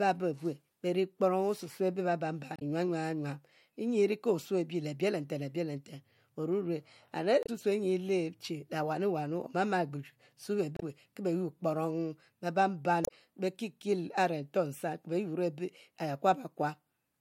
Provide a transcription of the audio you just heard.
ba br abue ben kprong osusue be-be beban ban nyuam nyuam yuam, nyi ri ke osue ni le bielenten le biwlentwn orurue, and a're asusue e’ nyi e'ley che le wanu wanu omama e’ gbuju susuw be-be abue ke bs yur kporong beban ban be kilkil a'reto nzan ku beyuro abe akuab akuab